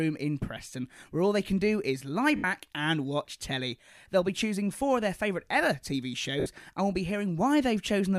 room in Preston, where all they can do is lie back and watch telly. They'll be choosing four of their favourite ever TV shows, and we'll be hearing why they've chosen